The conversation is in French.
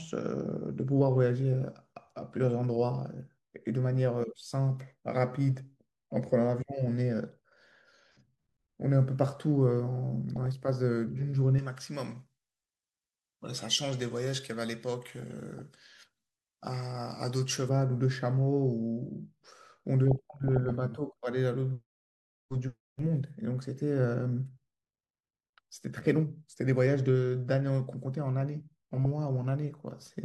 euh, de pouvoir voyager euh, à, à plusieurs endroits euh, et de manière euh, simple, rapide. En prenant l'avion, on est, euh, on est un peu partout euh, en- dans l'espace de- d'une journée maximum. Ouais, ça change des voyages qu'il y avait à l'époque euh, à, à dos de cheval ou de chameau où on devait prendre le, le bateau pour aller à l'autre bout du monde. Et donc c'était euh, c'était très long. C'était des voyages de d'années qu'on comptait en années, en mois ou en années, quoi. C'est